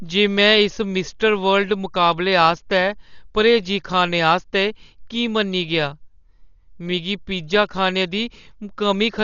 जे में इस Miss World मकाबले आस्तै पर्‌हेजी खाने आस्तै की मन्नी गेआ। मिगी पिज्जा खाने दी कमी